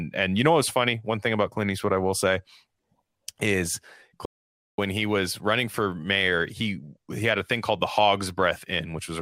and you know what's funny? One thing about Clint Eastwood, I will say, is Clint when he was running for mayor, he he had a thing called the Hog's Breath Inn, which was a